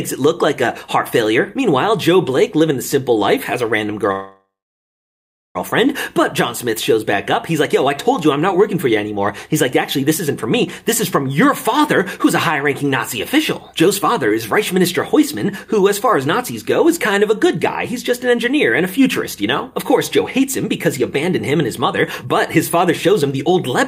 makes it look like a heart failure. Meanwhile, Joe Blake, living the simple life, has a random girlfriend, but John Smith shows back up. He's like, yo, I told you I'm not working for you anymore. He's like, actually, this isn't for me. This is from your father, who's a high-ranking Nazi official. Joe's father is Reich Minister who, as far as Nazis go, is kind of a good guy. He's just an engineer and a futurist, you know? Of course, Joe hates him because he abandoned him and his mother, but his father shows him the old